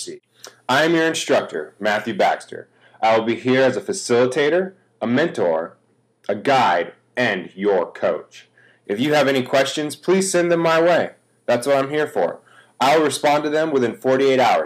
seat. I am your instructor, Matthew Baxter. I will be here as a facilitator, a mentor, a guide, and your coach. If you have any questions, please send them my way. That's what I'm here for. I'll respond to them within 48 hours,